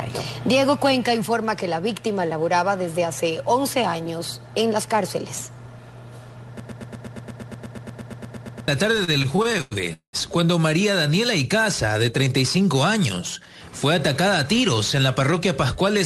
Diego Cuenca informa que la víctima laboraba desde hace 11 años en las cárceles. la tarde del jueves cuando María Daniela Icaza, de 35 años, fue atacada a tiros en la parroquia Pascuales